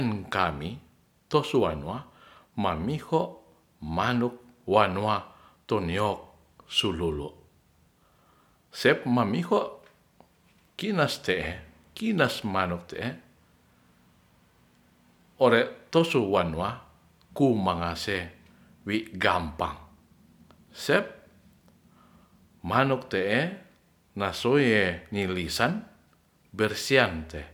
kami to suwanua mamiho manuk wanua toniok sulolo sep mamiho kinas te'e kinas manuk te'e ore to suwanua kumangase wi gampang sep manuk te'e nasoee nilisan bersian te